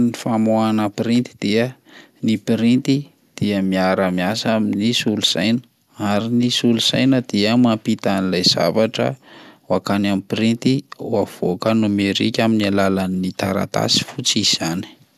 famoahana printy dia: ny printy dia miara-miasa amin'ny solosaina, ary ny solosaina dia mampita an'ilay zavatra ho akany amin'ny printy ho avoaka nomerika amin'ny alalan'ny taratasy fotsy izany.